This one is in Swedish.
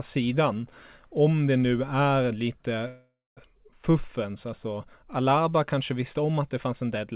sidan. Om det nu är lite fuffens, alltså Alaba kanske visste om att det fanns en